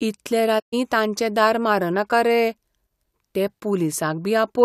इतले रातीं तांचे दार मारनाका रे. ते पुलिसांक बी आपयत.